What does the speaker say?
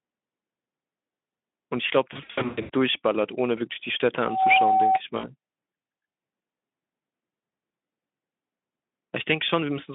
Und ich glaube, das ist, wenn man den durchballert, ohne wirklich die Städte anzuschauen, denke ich mal. Ich denke schon, wir müssen